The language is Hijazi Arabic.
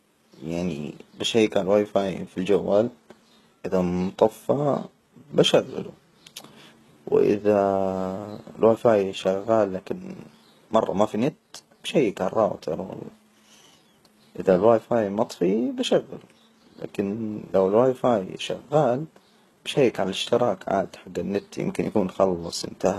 يعني بشيك على الواي فاي في الجوال إذا مطفا بشغله، وإذا الواي فاي شغال، لكن مرة ما في نت بشيك على الراوتر والله. إذا، الواي فاي مطفي بشغله، لكن لو الواي فاي شغال بشيك على الاشتراك عاد حج النت. يمكن يكون خلص، إنتهى